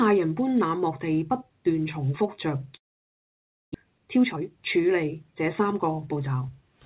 械人般冷漠地不斷重覆著、挑取、處理這三個步驟